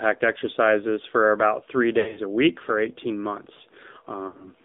impact exercises for about three days a week for 18 months. Um,